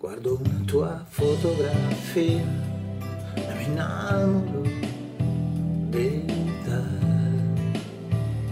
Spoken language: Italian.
guardo una tua fotografia e mi innamoro di te